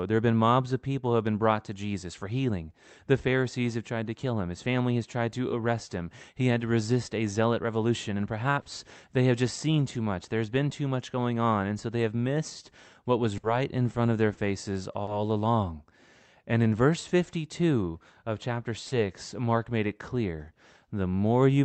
There have been mobs of people who have been brought to Jesus for healing. The Pharisees have tried to kill him. His family has tried to arrest him. He had to resist a zealot revolution. And perhaps they have just seen too much. There's been too much going on. And so they have missed what was right in front of their faces all along. And in verse 52 of chapter 6, Mark made it clear the more you